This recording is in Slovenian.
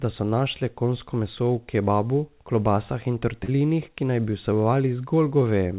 da so našle konjsko meso v kebabu, klobasah in tortelinih, ki naj bi vsebovali zgolj goveje